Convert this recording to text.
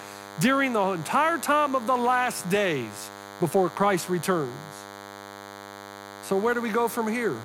during the entire time of the last days before Christ returns. So, where do we go from here?